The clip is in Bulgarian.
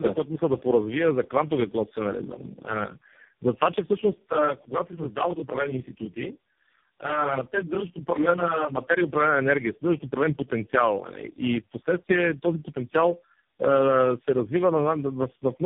теза, която мисля да поразвия за квантовия конституционализъм. А, за това, че всъщност, а, когато се създават определени институти, а, те съдържат определена материя, определена енергия, съдържат определен потенциал. Нали? И в последствие този потенциал се развива на, в, в